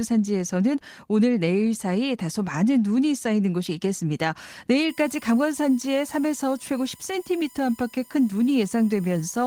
산지에서는 오늘 내일 사이 다소 많은 눈이 쌓이는 곳이 있겠습니다. 내일까지 강원 산지에 3에서 최고 10cm 안팎의 큰 눈이 예상되면서